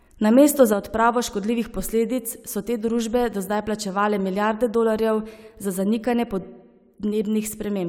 Namesto za odpravo škodljivih posledic so te družbe do zdaj plačevale milijarde dolarjev za zanikanje podnebnih sprememb.